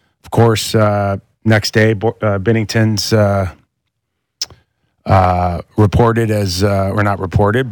Of course, uh, Next day, uh, Binnington's uh, uh, reported as, uh, or not reported,